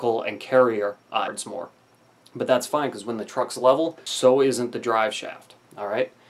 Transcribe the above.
and carrier uh, inwards more. But that's fine because when the truck's level, so isn't the drive shaft. All right.